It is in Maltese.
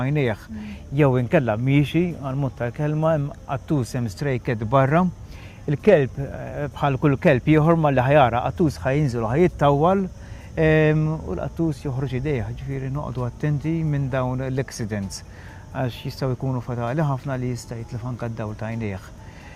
għajnejh. Mm. Jew inkella miexi għal-mut tal-kelma għattus hemm strejket barra. Il-kelb eh, bħal kull kelb jieħor ma li ħajara għattus ħajinżlu ħajittawwal. U l-qattus joħroġ dejħ, ġifiri noqdu attenti minn dawn l-accidents għax jistaw ikunu fatali ħafna li jista' jitlifan kaddaw d ta'